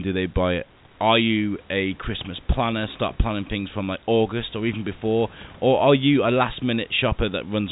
do they buy it? Are you a Christmas planner? Start planning things from like August or even before? Or are you a last minute shopper that runs